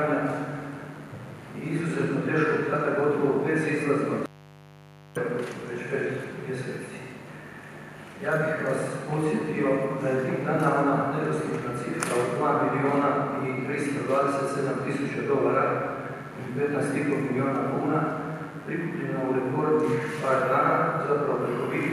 travnja, i izuzetno teško tada gotovo bez izlazba, posjetio da je tih dana ona nedostižna cifra od 2 miliona i 327 tisuća dolara znači i 15,5 miliona kuna prikupljena u rekordu par dana, zapravo preko